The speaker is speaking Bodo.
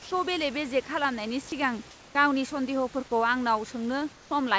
बेले बेजे खालामनायनि सिगां गावनि सन्देह'फोरखौ आंनाव सोंनो सम